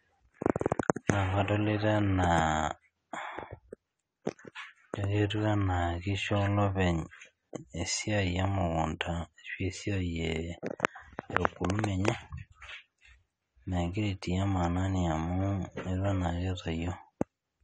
naa kadolita enaa etieu ena kisho olopeny esiai emukunda ashu esiai ee ukulima enye megira aitia mahanani amu Eton ake